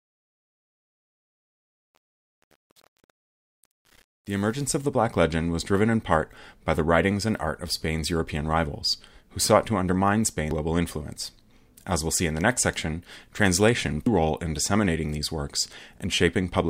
such as the establishment of schools, hospitals, and infrastructure. The emergence of the Black Legend was driven in part by the writings and art of Spain's European rivals, who sought to undermine Spain's global influence. As we'll see in the next section, translation played role in disseminating these works and shaping public